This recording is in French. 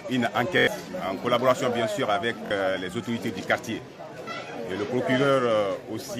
une enquête en collaboration bien sûr avec euh, les autorités du quartier. Et le procureur euh, aussi,